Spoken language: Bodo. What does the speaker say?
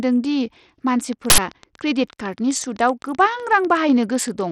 मोन्दोंदि मानसिफोरा क्रेडिट कार्डनि सुतआव गोबां रां बाहायनो गोसो दं।